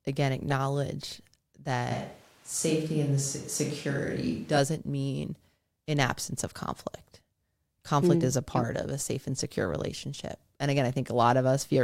again acknowledge that safety and the security doesn't mean an absence of conflict. Conflict mm-hmm. is a part of a safe and secure relationship. And again, I think a lot of us, very